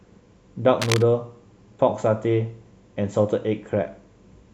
Duck Noodle Pork Satay and Salted Egg Crab